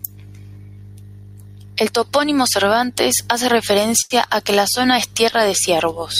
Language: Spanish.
El topónimo Cervantes hace referencia a que la zona es tierra de ciervos.